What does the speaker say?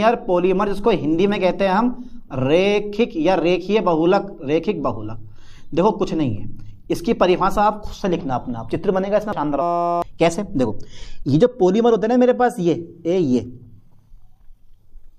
polymer जिसको हिंदी में कहते हैं हम रेखिक या रेखीय बहुलक रेखिक बहुलक देखो कुछ नहीं है इसकी परिभाषा आप खुद से लिखना अपना आप चित्र बनेगा इसमें शानदार कैसे देखो ये जो पोलीमर होते हैं ना मेरे पास ये ए ये